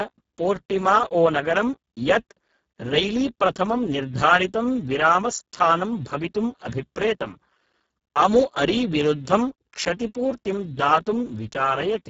पोर्टिमाओनगरं, यत् रैलीप्रथमं निर्धारितं विरामस्थानं भवितुम् अभिप्रेतम्, अमुअरीविरुद्धं क्षतिपूर्तिं दातुं विचारयति